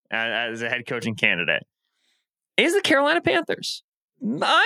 as, uh, as a head coaching candidate is the Carolina Panthers. I